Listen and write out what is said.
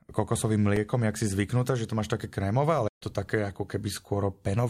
kokosovým mliekom, jak si zvyknutá, že to máš také krémové, ale je to také ako keby skôr penové